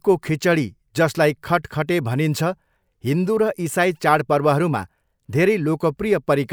खिचडी जसलाई खटखटे भनिन्छ, हिन्दु र इसाइ चाडपर्वहरूमा धेरै लोकप्रिय